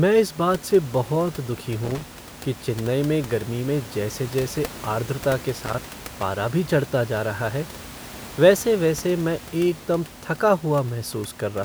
मैं इस बात से बहुत दुखी हूँ कि चेन्नई में गर्मी में जैसे जैसे आर्द्रता के साथ पारा भी चढ़ता जा रहा है, वैसे वैसे मैं एकदम थका हुआ महसूस कर